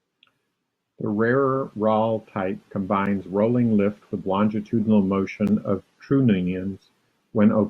The rarer Rall type combines rolling lift with longitudinal motion on trunnions when